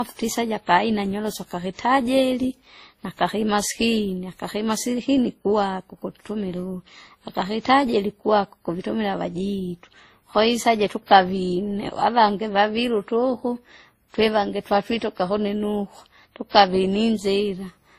isaja akaina nyorosa akakitajeri, nakakimasikini akamasilikini kuwako ukutumila uvu akahitaji ilikwako kuvitumila avajiitu. Koo isaje tukavine, avangi vavilwe utuku, twivangi twatwituka hune nuhu, tukavi ninzira,